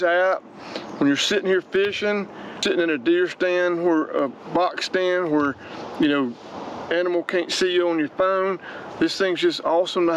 app. When you're sitting here fishing, sitting in a deer stand where a box stand where, you know, animal can't see you on your phone. This thing's just awesome to